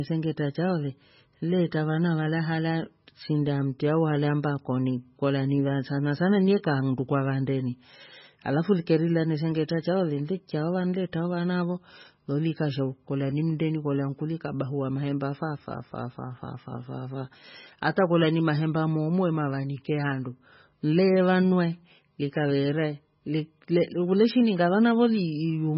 lenesengetra chao le leetra vana valya halya ksinde ya mtri au halya mbakoni kolya ni sana sana neeka nndu kwa vandeni, alaf li keri lane sengetra chao le chiao ovana letra o vana vo lo likasha oh kolya ni mndeni kolya nku lika bahua mahemba faa faa faa faa faa faa faa hata hata ni kolya ni mahema moomu e mavanike handu le vanua likaveera li- li leshiininga vana vo liliiiyumu